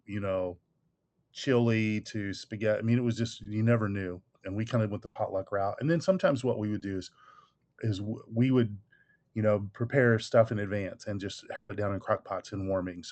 you know chili to spaghetti. I mean, it was just you never knew. And we kind of went the potluck route. And then sometimes what we would do is is we would you know, prepare stuff in advance and just have it down in crock pots and warming. So